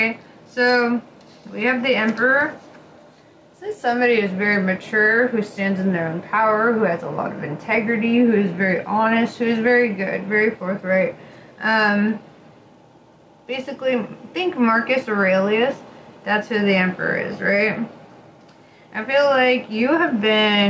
Okay, so we have the Emperor. This is somebody who's very mature, who stands in their own power, who has a lot of integrity, who is very honest, who is very good, very forthright. Um, basically, think Marcus Aurelius. That's who the Emperor is, right? I feel like you have been